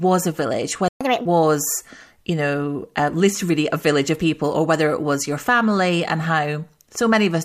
was a village, whether it was, you know, uh, literally a village of people or whether it was your family and how so many of us